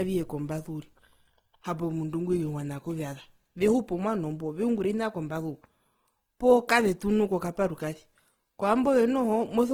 avihe kombazu uriri hapo omundu ngwi oviwana kuvyaza vehupa owano mbo veungura ovina kombazu poo kavetunuko kaparukaze kwambo ove noho moso